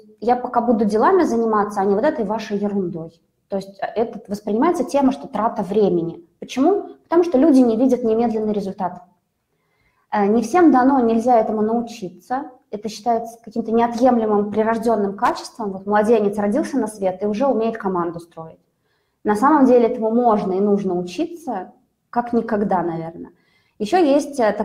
я пока буду делами заниматься, а не вот этой вашей ерундой. То есть э, это воспринимается тема, что трата времени. Почему? Потому что люди не видят немедленный результат. Э, не всем дано, нельзя этому научиться. Это считается каким-то неотъемлемым прирожденным качеством. Вот младенец родился на свет и уже умеет команду строить. На самом деле этому можно и нужно учиться, как никогда, наверное. Еще есть э,